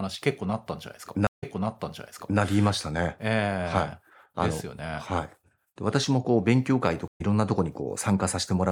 話結構なったんじゃないですか。なりましたね。ええー、はい。ですよね。はい。私もこう勉強会とかろんなとこにこう参加させてもら